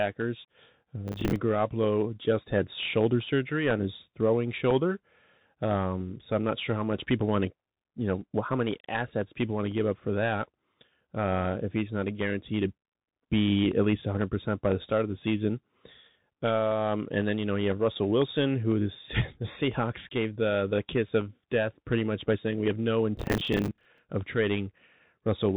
Packers. Uh, Jimmy Garoppolo just had shoulder surgery on his throwing shoulder. Um, so I'm not sure how much people want to, you know, well, how many assets people want to give up for that. Uh, if he's not a guarantee to be at least 100% by the start of the season. Um, and then you know you have Russell Wilson, who the, the Seahawks gave the the kiss of death pretty much by saying we have no intention of trading Russell